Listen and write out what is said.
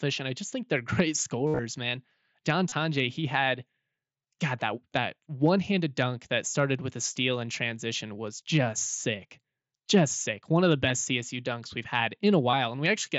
and I just think they're great scorers, man. John Tonje, he had God, that that one-handed dunk that started with a steal and transition was just sick. Just sick. One of the best CSU dunks we've had in a while. And we actually